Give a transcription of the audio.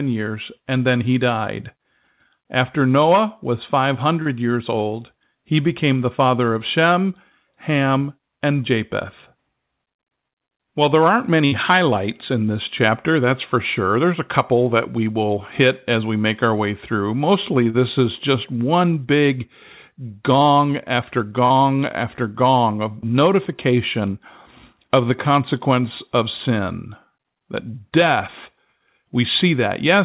years, and then he died. After Noah was 500 years old, he became the father of Shem, Ham, and Japheth. Well, there aren't many highlights in this chapter, that's for sure. There's a couple that we will hit as we make our way through. Mostly, this is just one big gong after gong after gong of notification of the consequence of sin, that death. We see that. Yes,